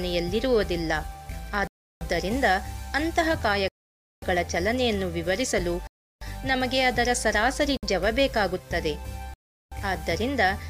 ಚಲನೆಯಲ್ಲಿರುವುದಿಲ್ಲ ಆದ್ದರಿಂದ ಅಂತಹ ಕಾಯಗಳ ಚಲನೆಯನ್ನು ವಿವರಿಸಲು ನಮಗೆ ಅದರ ಸರಾಸರಿ ಜವ ಬೇಕಾಗುತ್ತದೆ ಆದ್ದರಿಂದ